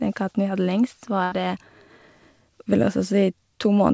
Den katten vi hadde lengst var vel hos oss i to